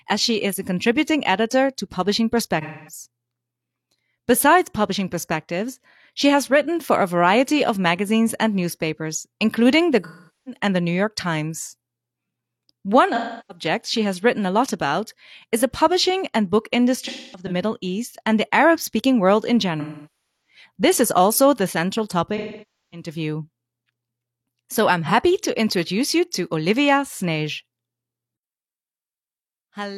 as she is a contributing editor to Publishing Perspectives. Besides Publishing Perspectives, she has written for a variety of magazines and newspapers, including The and The New York Times. One subjects she has written a lot about is the publishing and book industry of the Middle East and the Arab speaking world in general. This is also the central topic interview. So I'm happy to introduce you to Olivia Snaije.